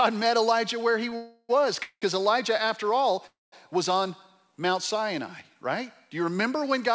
God met Elijah where he was, because Elijah, after all, was on Mount Sinai, right? Do you remember when God